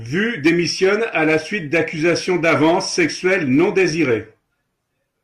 Wu démissionne à la suite d'accusations d'avances sexuelles non désirées.